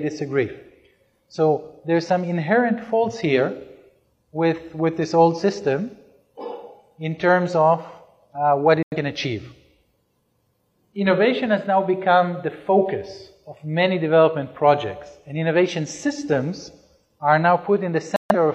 disagree. So there's some inherent faults here with, with this old system in terms of uh, what can achieve innovation has now become the focus of many development projects, and innovation systems are now put in the center